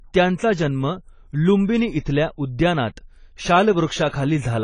त्यांचा जन्म लुम्बिनी इथल्या उद्यानात शालवृक्षाखाली झाला.